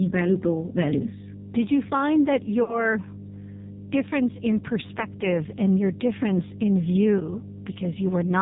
invaluable values. Did you find that your difference in perspective and your difference in view, because you were